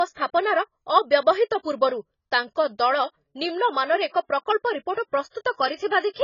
ଉପସ୍ଥାପନାର ଅବ୍ୟବହିତ ପୂର୍ବରୁ, ତାଙ୍କ ଦଳ ନିମ୍ନ ମାନର ଏକ ପ୍ରକଳ୍ପ ରିପୋର୍ଟ ପ୍ରସ୍ତୁତ କରିଥିବା ଦେଖି